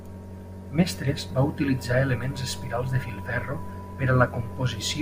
Mestres va utilitzar elements espirals de filferro per a la composició